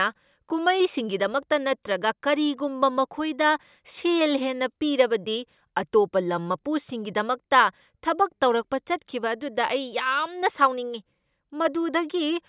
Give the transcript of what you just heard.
ꯀꯨꯝꯍꯩꯁꯤꯡꯒꯤꯗꯃꯛꯇ ꯅꯠꯇ꯭ꯔꯒ ꯀꯔꯤꯒꯨꯝꯕ ꯃꯈꯣꯏꯗ ꯁꯦꯜ ꯍꯦꯟꯅ ꯄꯤꯔꯕꯗꯤ ꯑꯇꯣꯞꯄ ꯂꯝ ꯃꯄꯨꯁꯤꯡꯒꯤꯗꯃꯛꯇ ꯊꯕꯛ ꯇꯧꯔꯛꯄ ꯆꯠꯈꯤꯕ ꯑꯗꯨꯗ ꯑꯩ ꯌꯥꯝꯅ ꯁꯥꯎꯅꯤꯡꯏ ꯫ ꯃꯗꯨꯗꯒꯤ